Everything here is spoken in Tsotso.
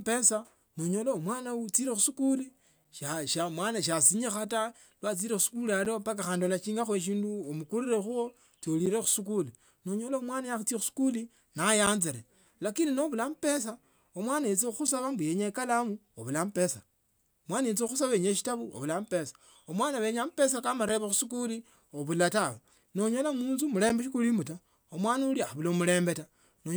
ambesa nonyola omwana achile khusikuli mpaka alakingakho shindu umukulelekho cho ulile msikuli no onyola mwana yakharahia khusikuli neyanzile lakini nobula ambesa amwana yecha khusaba bulano yenye ekalamu obula ambesamwangu yecha khusabaa yenya esitabu obula ambesa omwane benya amapesa kee marebo khusikuli obula ambesa obula ta nonyola munzu mulembe sikulimo taa omwana uleya abula mulembe taa